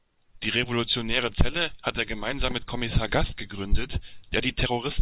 Die revolutionäre Zelle hat er gemeinsam mit Kommissar Gast gegründet, der die Terroristen